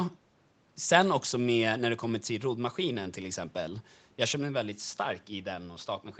Sen också med när det kommer till roddmaskinen till exempel. Jag känner mig väldigt stark i den och stakmaskinen